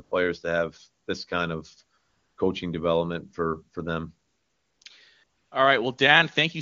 players to have this kind of coaching development for for them all right. Well, Dan, thank you